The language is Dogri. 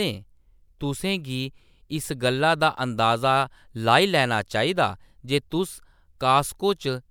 तुसें गी इस गल्ला दा अंदाजा लाई लैना चाहिदा जे तुस कास्को च